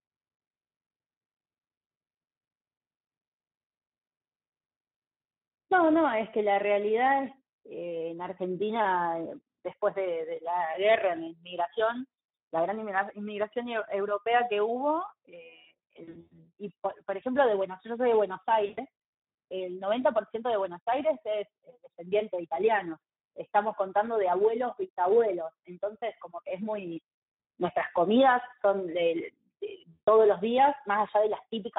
No, no, es que la realidad es eh, en Argentina, eh, después de, de la guerra en la inmigración, la gran inmigra- inmigración eu- europea que hubo, eh, el- y por, por ejemplo de Buenos, yo soy de Buenos Aires, el 90% de Buenos Aires es eh, descendiente de italianos. Estamos contando de abuelos, bisabuelos. Entonces, como que es muy. Nuestras comidas son de, de, de todos los días, más allá de las típicas